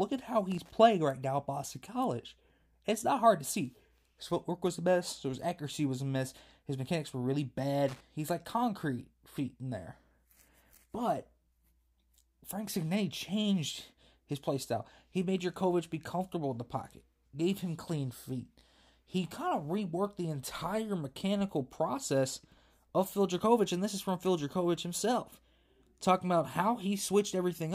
Look at how he's playing right now at Boston College. It's not hard to see. His footwork was a mess, so his accuracy was a mess, his mechanics were really bad. He's like concrete feet in there. But Frank Signe changed his play style. He made Jurkovec be comfortable in the pocket, gave him clean feet. He kind of reworked the entire mechanical process of Phil Jurkovec. and this is from Phil Jurkovec himself, talking about how he switched everything